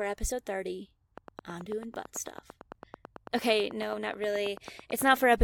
episode 30. I'm doing butt stuff. Okay, no, not really. It's not for